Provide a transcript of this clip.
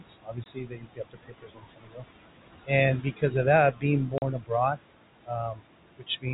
Obviously, they got their papers a long time ago, and because of that, being born abroad, um, which